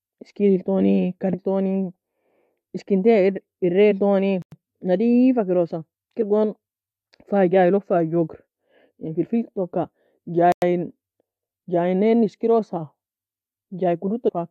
iskidiltoni, kadar kududiltoni, eiskinty erie eriltoni, nadifakirosa, kirgon fa jaylog fa jogir in filfiltoka jayin, jayeain aina iskirosa, jay kududta dorog iskirosa fa